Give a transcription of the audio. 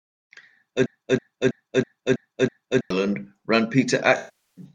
Ireland ran Peter Acheson.